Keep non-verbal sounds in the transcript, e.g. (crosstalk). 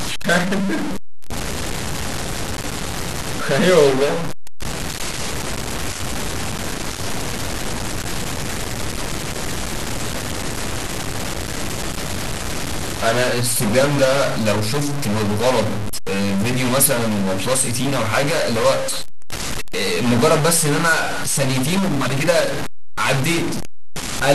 (laughs) ايوه والله انا انستجرام ده لو شفت بالغلط آه، فيديو مثلا بلس 18 او حاجه اللي هو مجرد بس ان انا ثانيتين وبعد كده عديت